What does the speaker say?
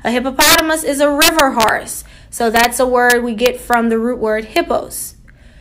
A hippopotamus is a river horse. So that's a word we get from the root word hippos.